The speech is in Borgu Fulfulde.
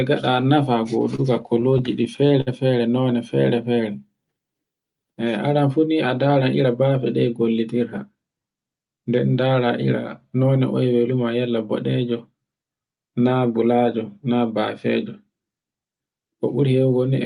gaɗa nafa goduga koloji ɗi fere-fere now ne fere-fere. E ara fu ni a dara ira bafe ɗe gollitirta, nden dara ira non o we weluma yalla boɗejo, na bulajo na bafejo. Ko ɓuri hewugo ni